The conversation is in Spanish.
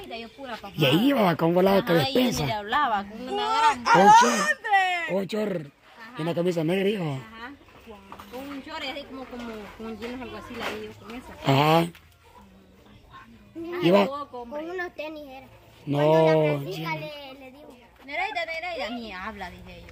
Y ahí iba con volado de te despensa. Y le hablaba con una gran Ocho, un y una camisa negra, hijo. Con un chor y así como, como con jeans algo así, la digo con iba con unos tenis era. No. le, digo. Nereida, Nereida, ni habla, dije